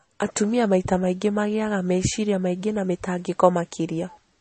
Atumia maita maingĩ magĩaga meciria maingĩ na mĩtangĩko makĩria